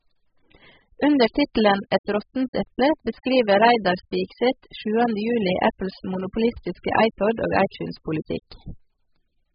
Under tittelen «Et råttent eple» beskriver Reidar Spigseth 7. juli Apples monopolistiske iPod- og iTunes-politikk.